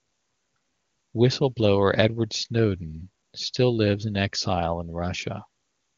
Whistle-blower Edward Snowden still lives in exile in Russia.